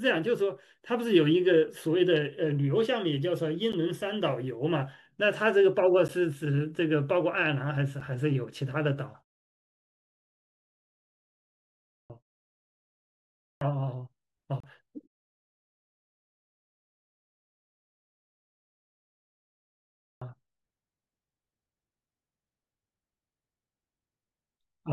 这样，就是说它不是有一个所谓的呃旅游项目，也叫做英伦三岛游嘛？那它这个包括是指这个包括爱尔兰还是还是有其他的岛？哦哦哦哦啊啊